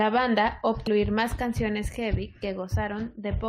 La banda optó incluir más canciones "heavy", que gozaron de